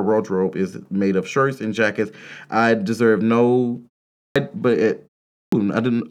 wardrobe is made of shirts and jackets. I deserve no. I but it, ooh, I didn't